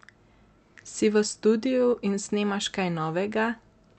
Si v studiu in snemaš kaj novega?